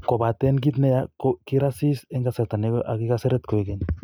Kopaten kit ne ya ko kirasis en kasarta negoi ago kiraseret koigeny.